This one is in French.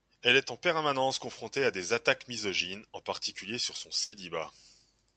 Elle est en permanence confrontée à des attaques misogynes, en particulier sur son célibat.